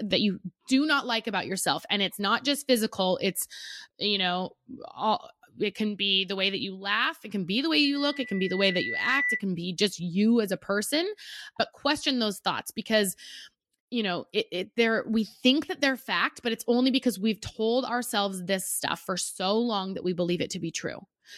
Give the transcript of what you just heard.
that you do not like about yourself. And it's not just physical, it's, you know, all it can be the way that you laugh. It can be the way you look. It can be the way that you act. It can be just you as a person. But question those thoughts because you know it, it there we think that they're fact but it's only because we've told ourselves this stuff for so long that we believe it to be true